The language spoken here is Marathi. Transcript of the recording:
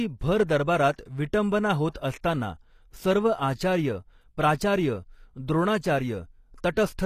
भरदरबारात विटंबना होत असताना सर्व आचार्य, प्राचार्य, द्रोणाचार्य तटस्थ